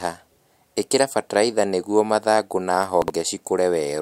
ĩkĩra bataraitha nĩguo mathangũ na honge cikũre werũ